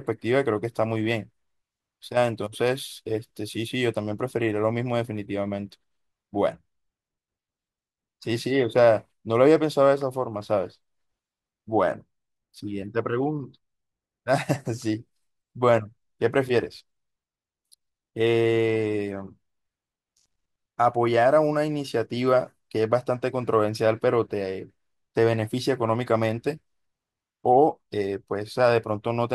perspectiva, creo que está muy bien. O sea, entonces, este, sí, sí, yo también preferiría lo mismo definitivamente. Bueno. Sí, sí, o sea, no lo había pensado de esa forma, ¿sabes? Bueno, siguiente pregunta. Sí. Bueno, ¿qué prefieres? Eh, apoyar a una iniciativa que es bastante controversial, pero te, te beneficia económicamente, o eh, pues o de pronto no